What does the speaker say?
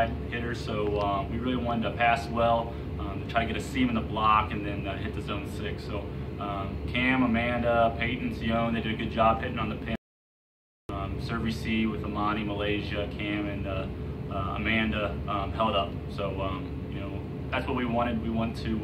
hitters, so uh, we really wanted to pass well, um, to try to get a seam in the block and then uh, hit the zone six. So um, Cam, Amanda, Peyton, zion they did a good job hitting on the pin Um, serve receive with Amani, Malaysia, Cam, and uh, uh, Amanda um, held up. So, um, you know, that's what we wanted. We want to